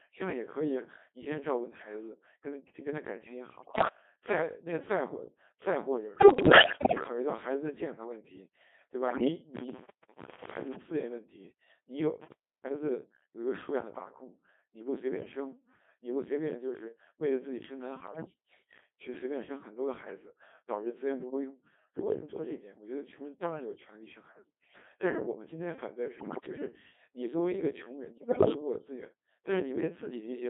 这样也可以啊。你天天照顾你的孩子，跟他就跟他感情也好。再那个再或再或者说，你考虑到孩子的健康问题，对吧？你资源问题，你有子有一个数量的把控，你不随便生，你不随便就是为了自己生男孩去去随便生很多个孩子，导致资源不够用。如果你能做这一点，我觉得穷人当然有权利生孩子。但是我们今天反对什么？就是你作为一个穷人，你没有足够的资源，但是你为自己的一些